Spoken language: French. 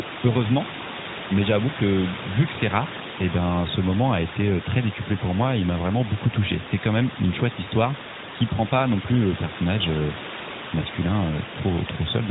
heureusement. Mais j'avoue que, vu que c'est rare, eh ben, ce moment a été très décuplé pour moi. il m'a vraiment beaucoup touché. C'était quand même une chouette histoire qui prend pas non plus personnage masculin trop, trop seul.